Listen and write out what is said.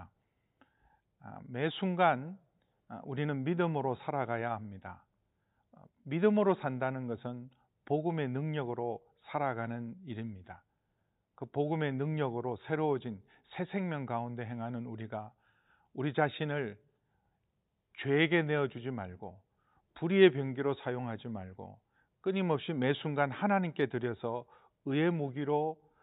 아, 매 순간 아, 우리는 믿음으로 살아가야 합니다. 어, 믿음으로 산다는 것은 복음의 능력으로 살아가는 일입니다. 그 복음의 능력으로 새로워진 새 생명 가운데 행하는 우리가 우리 자신을 죄에게 내어주지 말고 불의의 병기로 사용하지 말고 끊임없이 매 순간 하나님께 드려서 의의 무기로